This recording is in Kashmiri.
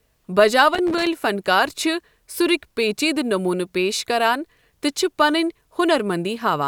بجاوَن وٲلۍ فنکار چھِ سُرٕکۍ پیچیدٕ نمونہٕ پیش کران تہٕ چھِ پنٕنۍ ہُنَر منٛدی ہاوان۔